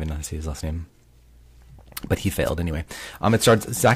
even know how to say his last name, but he failed anyway. Um, it stars Zac